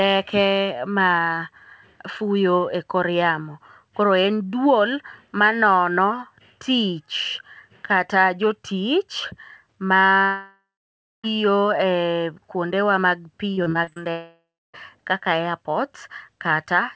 ndeke mafuyo e kor yamo, koro en duol manono tich kata jotich matiyo kwondewa mag piyo mag kaka airport kata